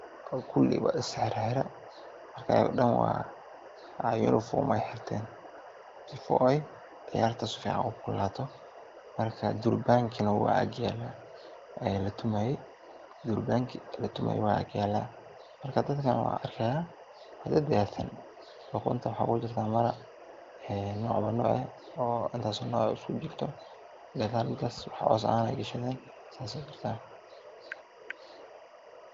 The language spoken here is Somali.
oo kuli is xirxireen, durbanki waa agyaala, marka dadkan waa dad diyaarsan, saas ayaa jirtaa.